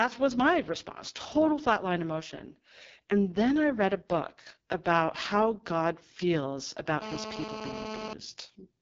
that was my response, total flatline emotion. And then I read a book about how God feels about his people being abused